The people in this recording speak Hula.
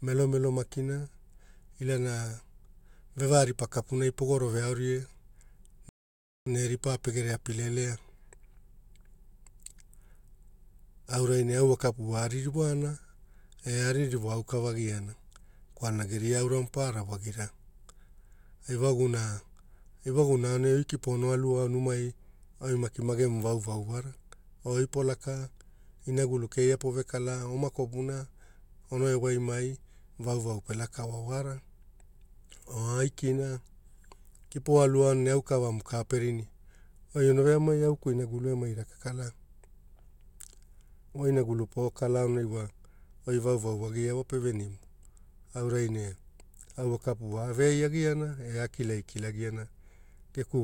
Melomelo makina ilana vevaaripa kapunai pogoro veaaoria ne ripa pegere api lelea gaurai ne vokapu pe airiwana e aririwa auka vagiana kwalana geria aura maparara wagira e waguna, e waguna oi kpo ona alu ao numa oi maki magemu vauvau wara oi polaka inagulu keira pove kala oma kopuna ono vawaimai vauvau pe laka o wara o aikina kipo alu ao aukavamu ka pe rini oi ona veamai au geku inagulu e raka kala. Vo inagulu pogo kala aonai wa oi vauvau wagia mape venimu aurai ne au vokapu aveiagaiana e akilagi kilagiana geku